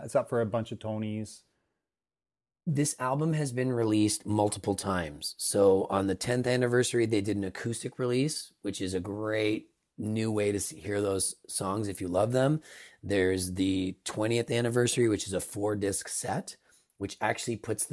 it's up for a bunch of Tonys this album has been released multiple times. So on the 10th anniversary, they did an acoustic release, which is a great new way to hear those songs if you love them. There's the 20th anniversary, which is a four disc set, which actually puts the